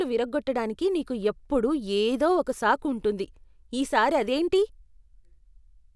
విరగ్గొట్టడానికి నీకు ఎప్పుడూ ఏదో ఒక సాకు ఉంటుంది. ఈ సారి అదేంటి?